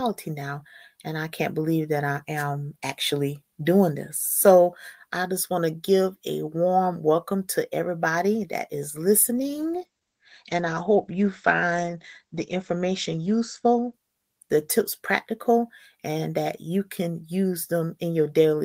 reality now. And I can't believe that I am actually doing this. So I just want to give a warm welcome to everybody that is listening. And I hope you find the information useful, the tips practical, and that you can use them in your daily